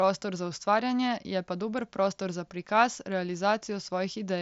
prostor za ustvarjanje, je pa dober prostor za prikaz, realizacijo svojih idej.